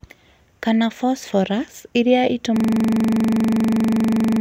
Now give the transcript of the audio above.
kana phosphorus, iria itũmaga